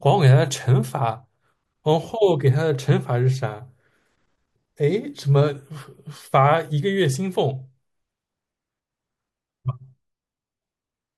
皇后给他的惩罚，皇后给他的惩罚是啥？诶，什么罚一个月薪俸，